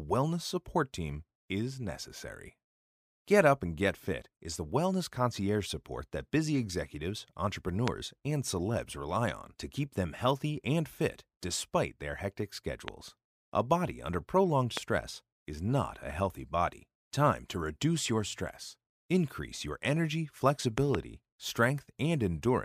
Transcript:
wellness support team is necessary. Get Up and Get Fit is the wellness concierge support that busy executives, entrepreneurs, and celebs rely on to keep them healthy and fit despite their hectic schedules. A body under prolonged stress is not a healthy body. Time to reduce your stress. Increase your energy, flexibility, strength, and endurance